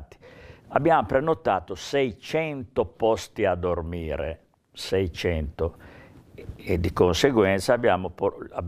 Abbiamo prenotato 600 posti a dormire, 600, e di conseguenza abbiamo, por abbiamo